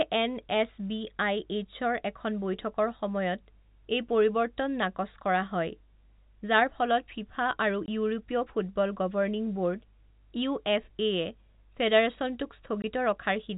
N S B I এইচৰ এখন বৈঠকৰ সময়ত এই পৰিৱৰ্তন নাকচ কৰা হয়, যাৰ ফলত ফিফা আৰু ইউৰোপীয় football governing board U F এয়ে ফেডাৰেচনটোক স্থগিত ৰখাৰ